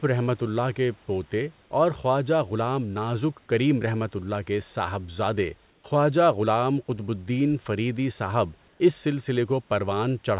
کے پوتے اور خواجہ غلام نازک کریمؒ کے صاحبزادے خواجہ غلام قطب الدین فریدی صاحب اس سلسلے کو پروان